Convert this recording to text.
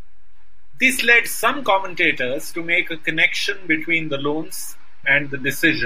This led some commentators to make a connection between the loans and the decision.